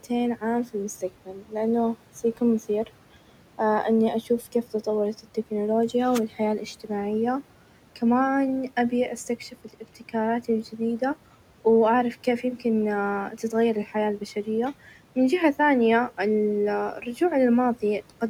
مئتين عام في المستقبل، لإنه سيكون مثير إني أشوف كيف تطورت التكنولوجيا ،والحياة الإجتماعية، كمان أبي استكشف الإبتكارات الجديدة، وأعرف كيف يمكن تتغير الحياة البشرية ،من جهة ثانية -ال- الرجوع للماظي قد